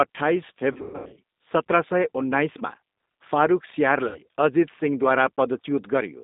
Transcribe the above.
अट्ठाइस फेब्रुअरी सत्र सय उन्नाइसमा, फारुखसियारलाई अजित सिंहद्वारा पदच्युत गरियो।